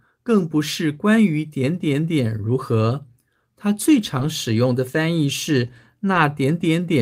更不是关于点点点如何，它最常使用的翻译是那点点点